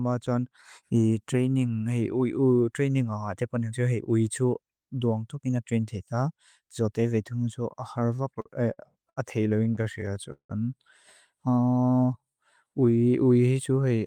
áwá tsúan hi tréiníng hei uiú tréiníng áwá. Átépan áng tsú hei uií tsú duang tuk inga tréin tétá. Xótei wéi tíng tsú ahárvák athéawin kaxéa tsúan. Úiúi hi tsú hei